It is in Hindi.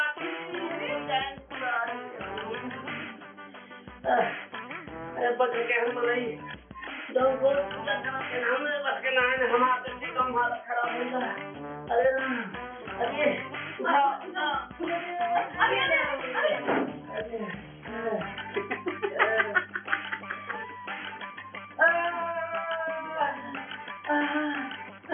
लाठी बच के हम नहीं दो बहुत गलत से हमने बस के ना हमारा तो कम हालत खराब हो गया अरे अरे उठाओ अरे अरे